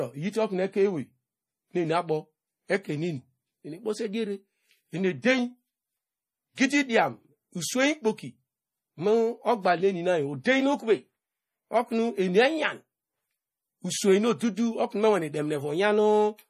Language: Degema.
iyite oknu ekeinawey ne eni abo ekeineni eni ebose diere ene dein gididiam uswem ikpoki nu ogbala enina odeinokvey eni enyam uswem nu odudu oknu mevo nyan